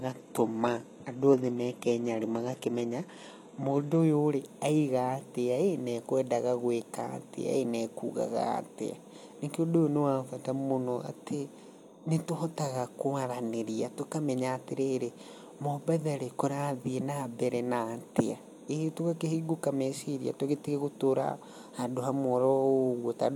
magatũma andũ arĩa othe me Kenya magakĩmenya mũndũ ũyũ rĩ, auga atĩa na ekwendaga gwĩka atĩa na ekugaga atĩa. Nĩkĩo ũndũ ũyũ nĩ wa bata mũno atĩ nĩ tũhotaga kwaranĩria tũkamenya atĩrĩrĩ mombatha rĩ, kũrathiĩ na mbere atĩa. Ĩtũgakĩhingũka meceria tũtige gũtũra handũ hamwe oro ũguo ta andũ